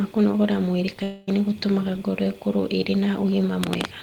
kũnogora mwĩrĩ nĩ gũtũmaga ngoro ĩkorũo ĩrĩ na ũgima mwega.